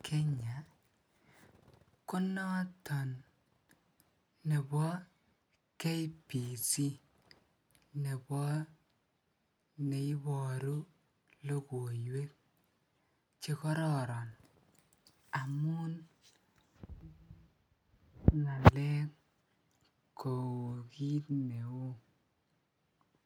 kenya ko noto nebo Kenya Broadcasting Corporation, nebo neiboru logoiweek chegororon amuun ngaleek kouu kiit neuu